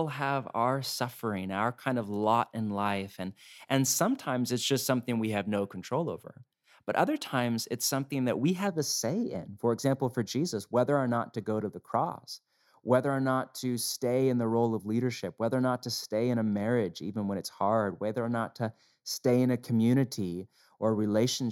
have our suffering, our kind of lot in life. And, and sometimes it's just something we have no control over. But other times it's something that we have a say in. For example, for Jesus, whether or not to go to the cross whether or not to stay in the role of leadership, whether or not to stay in a marriage, even when it's hard, whether or not to stay in a community or relationship,